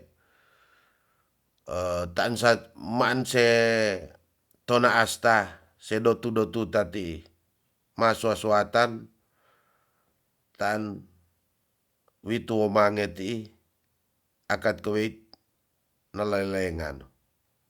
asa wia monta maka weiten yaai